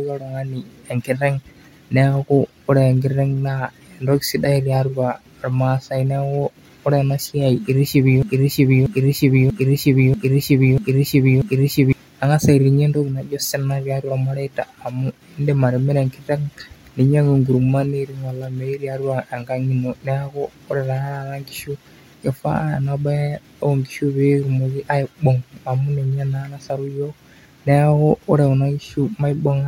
neeku kishaa pee kibung enasiai oleng.